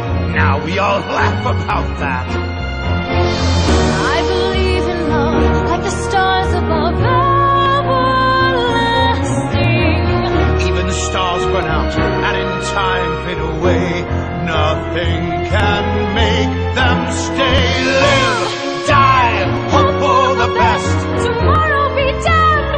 now we all laugh about that. nothing can make them stay. Live.